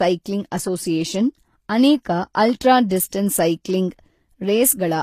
cycling association ಅನೇಕ ultra distance cycling ರೇಸ್‌ಗಳ